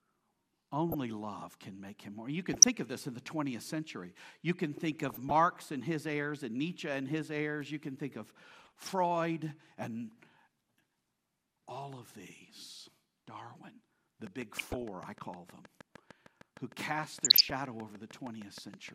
Only love can make him more. You can think of this in the 20th century. You can think of Marx and his heirs, and Nietzsche and his heirs. You can think of Freud and all of these. Darwin, the big four, I call them who cast their shadow over the 20th century.